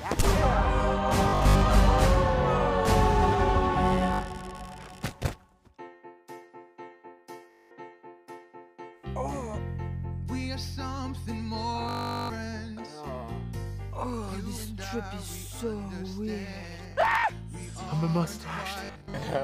that. Oh. We are something more friends. Oh, oh this trip is so weird. Ah! I'm a mustache. A half